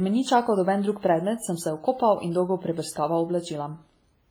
me ni čakal noben drug predmet, sem se okopal in dolgo prebrskaval oblačila.